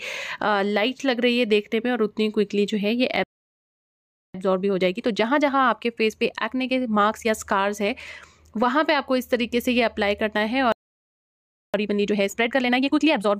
light लग रही है देखने में और उतनी क्विकली जो है ये एब्जॉर्ब भी हो जाएगी तो जहाँ जहाँ आपके फेस पे एक्ने के मार्क्स या स्कार्स है वहाँ पे आपको इस तरीके से ये अप्लाई करना है और इवनली जो है स्प्रेड कर लेना है ये क्विकली एब्जॉर्ब